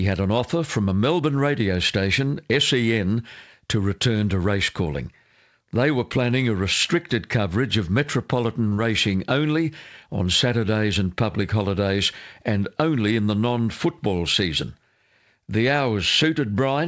had an offer from a Melbourne radio station, SEN, to return to race calling. They were planning a restricted coverage of metropolitan racing only on Saturdays and public holidays and only in the non football season. The hours suited Bryan,